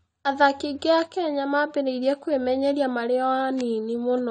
Athaki aingĩ a Kenya mambĩrĩria kwĩmenyeria marĩ o anini mũno.